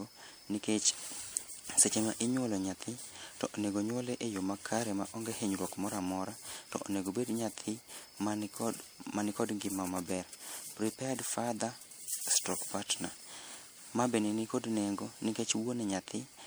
nikech, seche ma inyuolo nyathi, to onego onyuole eyo makare ma onge kod hinyruok moramora, to onego obed nyathi, ma nikod ma nikod ngima maber. prepared father stroke partner, ma bende nikod nengo nikech wuon nyathi